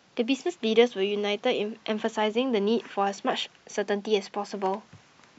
the business leaders were united in emphasising the need for as much certainty as possible